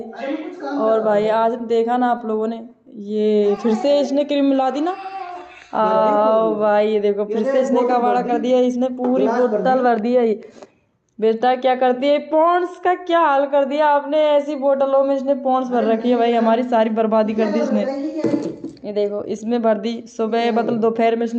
है और भाई आज देखा ना आप लोगों ने ये फिर से इसने क्रीम मिला दी ना आओ भाई ये देखो फिर से इसने कबाड़ा कर दिया इसने पूरी बोतल भर दिया ये बेटा क्या करती है पॉन्ट्स का क्या हाल कर दिया आपने ऐसी बोतलों में इसने पॉन्ट्स भर रखी है भाई हमारी सारी बर्बादी कर दी इसने ये देखो इसमें भर दी सुबह हम्म। मतलब दोपहर में इसने